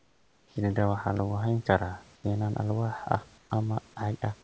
Shinnida waxa lagu hayn karaa finan alwaax ah ama caag ah.